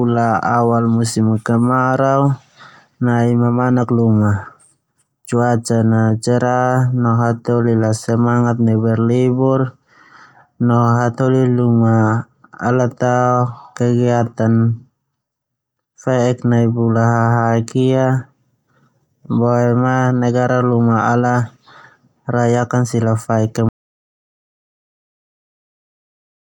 bula awal musim kemarau nai mamanak luma, cuaca a cerah no hataholi a semangat neu berlibur no hataholi luma ala tao kegiatan fe'ek bulaa hahek ia, boema negara luma ala rayakan sila fai